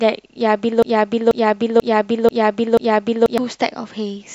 that ya below two stack of hays